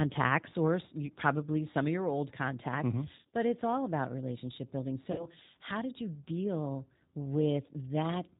contacts, or you, probably some of your old contacts. Mm-hmm. But it's all about relationship building. So how did you deal with that